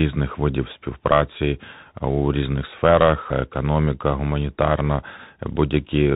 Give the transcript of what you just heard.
різних видів співпраці у різних сферах: економіка, гуманітарна, будь-які